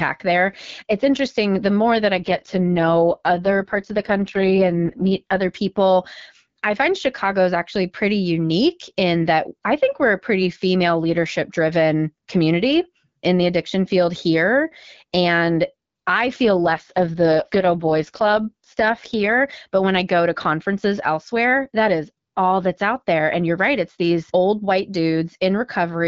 unpack there. It's interesting. The more that I get to know other parts of the country and meet other people, I find Chicago is actually pretty unique in that I think we're a pretty female leadership driven community in the addiction field here. And I feel less of the good old boys club stuff here. But when I go to conferences elsewhere, that is all that's out there. And you're right, it's these old white dudes in recovery,